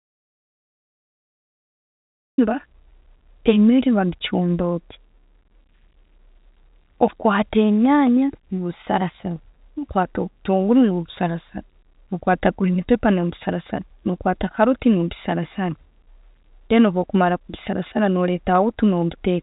emere bagichumba oti, okwata enyanya no sarasara. Okwata obutunguru nobusarasara, no kwata green pepper nogisarasara, no kwata carrot nogisarasara. Then bwokumara kugisarasara noleta auto no